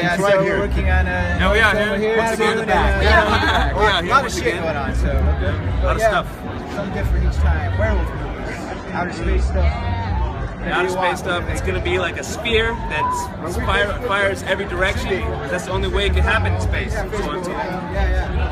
yeah, yeah. right so here. We're working on a no, we are here. here Once again, the back. Oh, yeah, yeah. yeah. yeah. A lot of shit going on, so good. a lot of stuff. Something different each time. Werewolf movies, outer space stuff the outer space stuff, it's going to be like a sphere that fire, fires every direction. That's the only way it can happen in space. So I'm told. Really